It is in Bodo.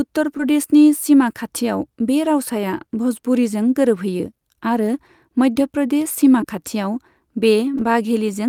उत्तर प्रदेशनि सीमा खाथियाव, बे रावसाया भ'जपुरीजों गोरोबहैयो, आरो मध्य प्रदेश सीमा खाथियाव बे बाघेलीजों